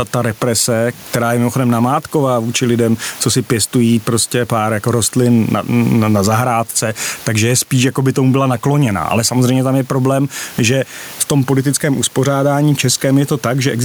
ta represe, která je mimochodem namátková vůči lidem, co si pěstují prostě pár jako rostlin na, na, na zahrádce, takže je spíš jako by tomu byla nakloněna. Ale samozřejmě tam je problém, že v tom politickém uspořádání českém je to tak, že